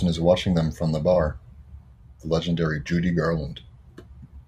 is watching them from the bar: the legendary Judy Garland.